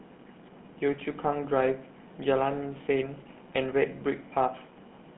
Yio Chu Kang Drive Jalan Mesin and Red Brick Path